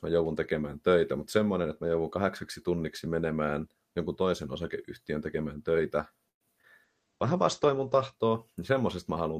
mä joudun tekemään töitä, mutta semmoinen, että mä joudun kahdeksaksi tunniksi menemään jonkun toisen osakeyhtiön tekemään töitä, vähän vastoin mun tahtoa, niin semmoisesta mä haluan